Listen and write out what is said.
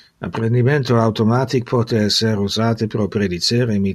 Apprendimento automatic pote esser usate pro predicer e